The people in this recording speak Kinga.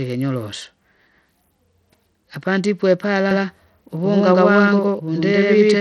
nyoroso. Apandipwe pala uvunga vangu vundevite,